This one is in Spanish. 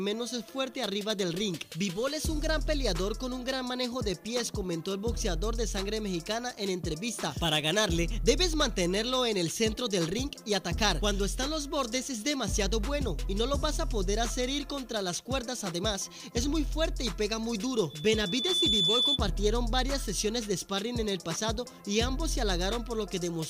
menos es fuerte arriba del ring. Bibol es un gran peleador con un gran manejo de pies, comentó el boxeador de sangre mexicana en entrevista. Para ganarle, debes mantenerlo en el centro del ring y atacar. Cuando están los bordes es demasiado bueno y no lo vas a poder hacer ir contra las cuerdas además. Es muy fuerte y pega muy duro. Benavides y Bivol compartieron varias sesiones de sparring en el pasado y ambos se halagaron por lo que